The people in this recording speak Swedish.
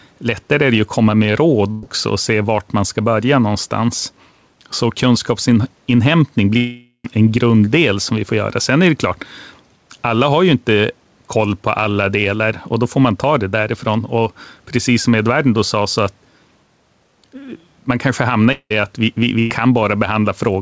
lättare är det att komma med råd också och se vart man ska börja någonstans. Så kunskapsinhämtning blir en grunddel som vi får göra. Sen är det klart, alla har ju inte koll på alla delar och då får man ta det därifrån. Och precis som Edvarden då sa, så att man kanske hamnar det att vi, vi, vi, kan bara behandla frågan